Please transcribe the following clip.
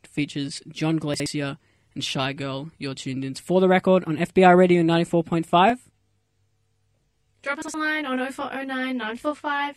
features John Glacier and Shygirl. You're tuned in for the record on FBI Radio 94.5. Drop us a line on 0409 945